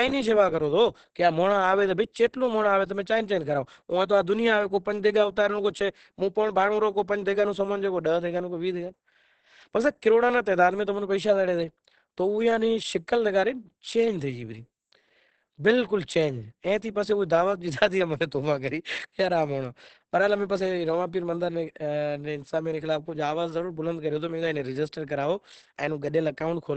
گوار جیکو بھی سئہ گرمی میں تھئیسے گوار ای سئہ کہ پہلے پانڑی دیگڑی میں پانڑی راکھشو وڑے ایئے ناں چنگی طرح سڑایو پسے سڑائیوے پسے ایئے ناں نئے سر اتارو وری امیں تیل ہنڑو وری گوار راکھے چنگی طرح ہلائے کھادھو۔ ای